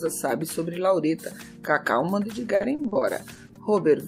sabe sobre Laureta. Cacau manda Edgar embora. Roberval